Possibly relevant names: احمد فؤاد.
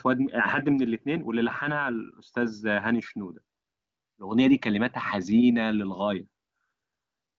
فؤاد م- حد من الاثنين واللي لحنها الاستاذ هاني شنوده الاغنيه دي كلماتها حزينه للغايه